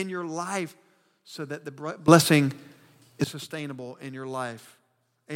your life so that the blessing is sustainable in your life.